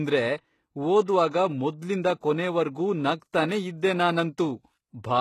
ಓದ್ವಾಗ ಮೊದ್ಲಿಂದ ಕೊನೆವರ್ಗೂ ನಗ್ತನೇ ಇದ್ದೆ ನಾನಂತೂ..